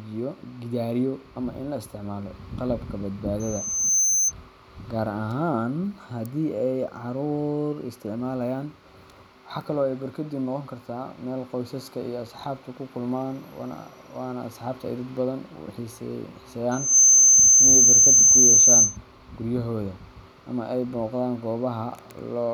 wareejiyo gidaaryo ama in la isticmaalo qalabka badbaadada, gaar ahaan haddii ay carruur isticmaalayaan. Waxaa kale oo ay barkaddu noqon kartaa meel qoysaska iyo asxaabtu ku kulmaan, waana sababta ay dad badan u xiiseeyaan in ay barkad ku yeeshaan guryahooda ama ay booqdaan goobaha